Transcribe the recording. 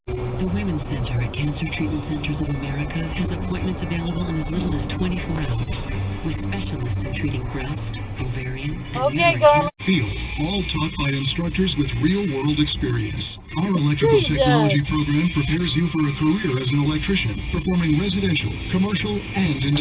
The Women's Center at Cancer Treatment Centers of America has appointments available in as little as 24 hours with specialists in treating breast, ovarian, and okay, Garmin. Feel all taught by instructors with real-world experience. Our electrical Jesus. technology program prepares you for a career as an electrician, performing residential, commercial, and